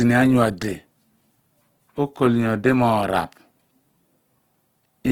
angu ahde okol nyah mo oroogh